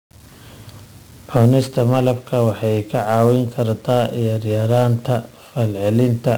Cunista malabka waxay kaa caawin kartaa yaraynta falcelinta